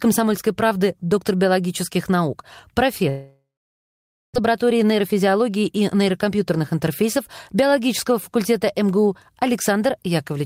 «Комсомольской правды» доктор биологических наук, профессор, лабораторией нейрофизиологии и нейрокомпьютерных интерфейсов биологического факультета МГУ Александр Яковлевич